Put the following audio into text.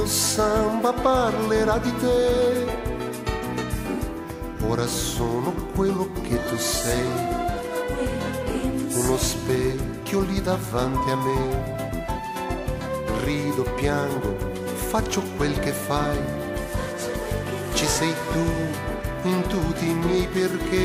samba parlerà di te Ora sono quello che tu sei, uno specchio lì davanti a me. Rido, piango, faccio quel che fai, ci sei tu in tutti i miei perché.